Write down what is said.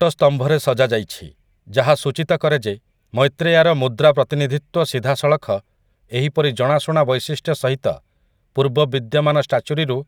ସ୍ତମ୍ଭରେ ସଜାଯାଇଛି, ଯାହା ସୂଚିତ କରେ ଯେ ମୈତ୍ରେୟାର ମୁଦ୍ରା ପ୍ରତିନିଧିତ୍ୱ ସିଧାସଳଖ ଏହିପରି ଜଣାଶୁଣା ବୈଶିଷ୍ଟ୍ୟ ସହିତ ପୂର୍ବବିଦ୍ୟମାନ ଷ୍ଟାଚୁରୀରୁ